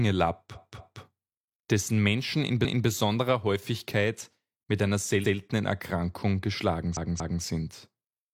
Pingelap, dessen Menschen in besonderer Häufigkeit mit einer seltenen Erkrankung geschlagen sind.